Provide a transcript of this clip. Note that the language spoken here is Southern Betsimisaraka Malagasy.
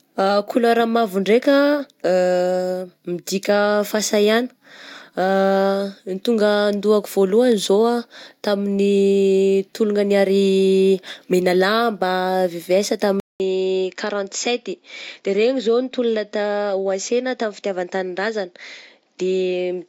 Kolera mavo ndraika midika fasahiàgna, ny tonga an-dohako voalogany zao ah tamin'ny tolona ny ary Menalamba, VVS tamin'ny quarante sept, de regny zao nitolona ta-hoansena tamin'ny fitiavan-tanindrazana de